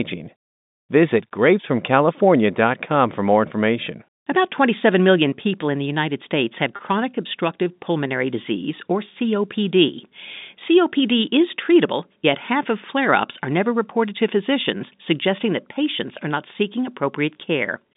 aging. Visit grapesfromcalifornia.com for more information. About 27 million people in the United States have chronic obstructive pulmonary disease, or COPD. COPD is treatable, yet half of flare ups are never reported to physicians, suggesting that patients are not seeking appropriate care.